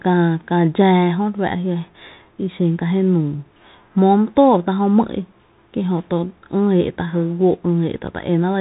Kää kää i xen kä jenuu jmóo my tóo ba tá’ jö mý’ i i jö to ÿ’ éé’ tá’ jy guóó’ ï’ éé’ tá’ ta é náá